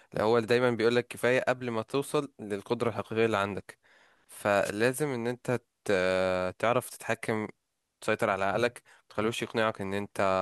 الاول دايما بيقولك كفاية قبل ما توصل للقدرة الحقيقية اللي عندك فلازم ان انت ت- تعرف تتحكم تسيطر على عقلك متخلوش يقنعك ان انت